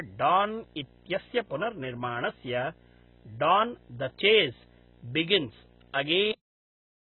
डान् इत्यस्य पुनर्निर्माणस्य Don the chase begins again